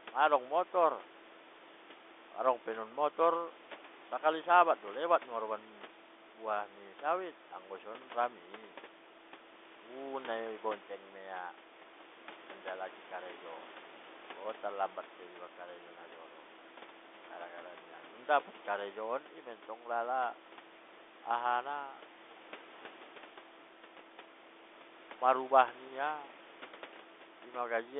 nadong motor, adong pe naron mootr sakali saabad do lewat maroban buah ni sawit, anggo ison dung nadibonceng ma ia manjalaki karejo, dohot maiba tarlambat najolo manjalaki karejo ia, dung dapot kareja naon ima ntong na aha na parubah nia, in ma gajian